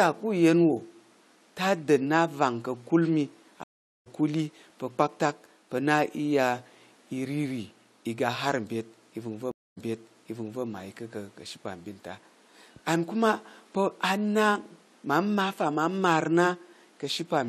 ta ka̱ iya̱m wo te adang na vang ka̱kul mi a ka̱kul yi pa̱ kpaktak pa̱ na iya iriri iga har mbyet iva̱ na mmayi ká̱ ka she apambin va a and kuma pa̱ á na ma fa ma mar na ka̱ she apambin